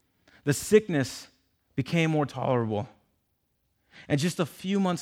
The sickness became more tolerable. And just a few months